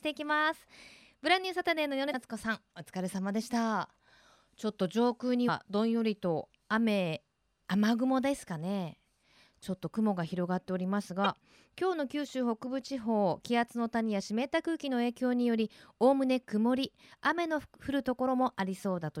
ていきますブランニューサタデーの米夏子さんお疲れ様でしたちょっと上空にはどんよりと雨雨雲ですかねちょっと雲が広がっておりますが今日の九州北部地方気圧の谷や湿った空気の影響によりおおむね曇り雨の降るところもありそうだと